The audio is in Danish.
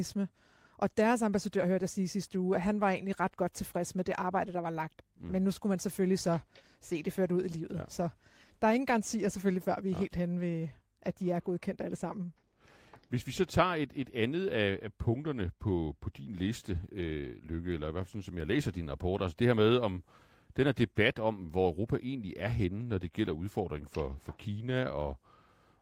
Og deres ambassadør hørte jeg sige sidste uge, at han var egentlig ret godt tilfreds med det arbejde, der var lagt. Mm. Men nu skulle man selvfølgelig så se det ført ud i livet. Ja. Så der er ingen garantier selvfølgelig, før vi er ja. helt hen ved, at de er godkendt alle sammen. Hvis vi så tager et, et andet af, af punkterne på, på din liste, øh, Lykke, eller i hvert fald sådan, som jeg læser dine rapporter, altså det her med om den her debat om, hvor Europa egentlig er henne, når det gælder udfordringen for, for Kina og,